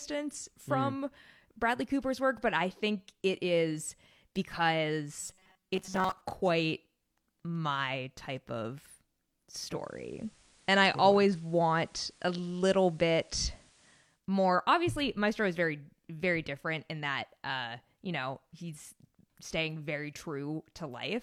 distance mm. from mm. Bradley Cooper's work, but I think it is because it's not quite my type of story. And I sure. always want a little bit more. Obviously, Maestro is very, very different in that, uh, you know, he's staying very true to life.